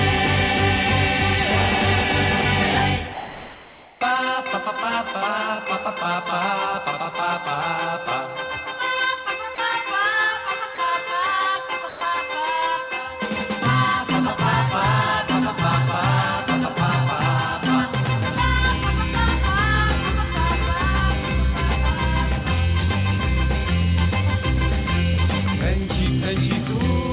leci tuli,